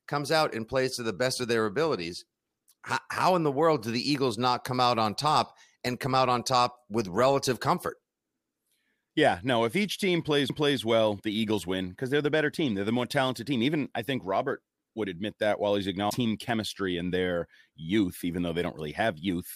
comes out and plays to the best of their abilities, how in the world do the Eagles not come out on top and come out on top with relative comfort? Yeah, no, if each team plays well, the Eagles win because they're the better team. They're the more talented team. Even I think Robert would admit that while he's acknowledging team chemistry and their youth, even though they don't really have youth.